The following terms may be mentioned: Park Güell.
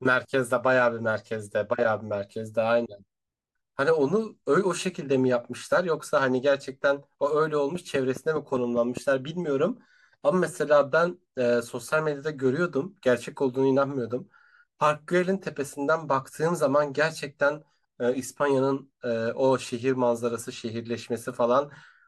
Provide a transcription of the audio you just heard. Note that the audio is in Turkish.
Merkezde, bayağı bir merkezde, bayağı bir merkezde. Hani onu öyle o şekilde mi yapmışlar yoksa hani gerçekten o öyle olmuş çevresine mi konumlanmışlar bilmiyorum. Ama mesela ben e, sosyal medyada görüyordum. Gerçek olduğunu inanmıyordum. Park Güell'in tepesinden baktığım zaman gerçekten e, İspanya'nın e, o şehir manzarası, şehirleşmesi falan